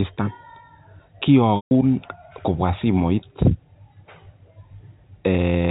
richistan, kiyokun kobwaa simoit